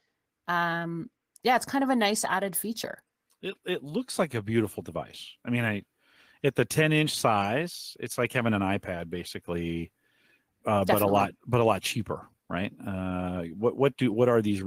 Um, yeah, it's kind of a nice added feature. It, it looks like a beautiful device. I mean, I, at the 10 inch size, it's like having an iPad basically, uh, but a lot but a lot cheaper, right? Uh, what what do what are these